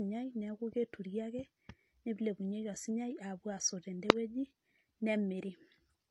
osinyai niaku keturi ake nilepunyieki osinyai apuo asot ten`de wueji nemiri